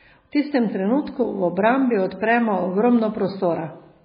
V tistem trenutku v obrambi odpremo ogromno prostora.